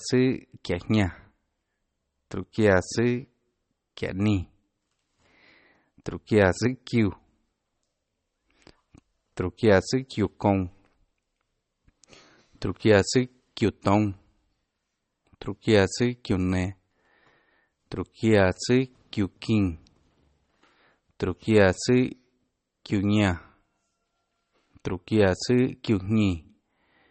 tsùâ çiáhå jñánâ, tróhå çiáã tsùâ çiáhå ñínâ, tróhå çiáã tsùâ çiúã, tróhå çiáã tsùâ çiúã kounã, tróhå çiáã tsùâ çiúã toúnâ, tróhå çiáã tsùâ çiúã nenå, tróhå çiáã tsùâ çiúã çínã, tróhå çiáã tsùâ çiúã ñánã, tróhå çiáã tsùâ çiúã jñínã,